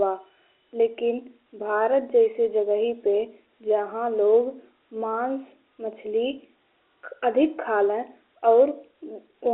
बा लेकिन भारत जैसे जगही पे जहाँ लोग माँस, मछली अधिक खाले और